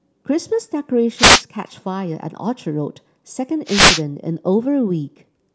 Christmas decorations catch fire at Orchard Rd second incident in over a week